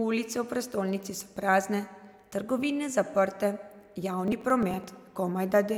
Ulice v prestolnici so prazne, trgovine zaprte, javni promet komajda